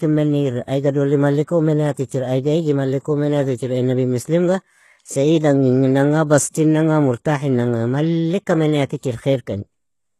miniyir, aiga doli mallikon minayatichir, aiga igi mallikon minayatichir, enebin mislimga saaidanginnanga bastinanga murtahinnanga mallika minayatichir kheerkan.